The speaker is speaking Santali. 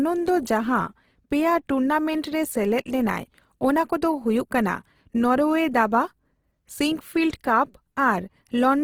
ᱟᱱᱚᱱᱫᱚ ᱡᱟᱦᱟᱸ ᱯᱮᱭᱟ ᱴᱩᱨᱱᱟᱢᱮᱱᱴᱨᱮ ᱥᱮᱞᱮᱫ ᱞᱮᱱᱟᱭ ᱚᱱᱟ ᱠᱚᱫᱚ ᱦᱩᱭᱩᱜ ᱠᱟᱱᱟ ᱱᱚᱨᱣᱮ ᱫᱟᱵᱟ, ᱥᱤᱸᱠᱯᱷᱤᱞᱰ ᱠᱟᱯ ᱟᱨ ᱞᱚᱱᱰᱚᱱ